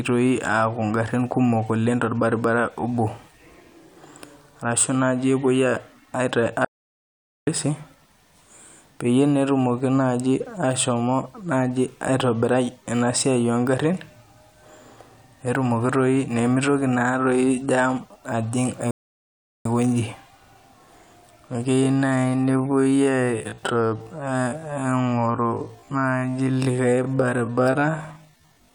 toi aku garrin kumok oleng torbaribara obo. Arashu naji epoi apik irpolisi, peyie netumoki naji ashomo naji aitobirai enasiai ogarrin, petumoki toi nimitoki natoi jam ajing' aikoji. Neeku keyieu nai nepoi aing'oru naji likae baribara,